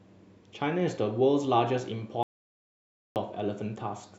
China is the world's largest importer of elephant tusks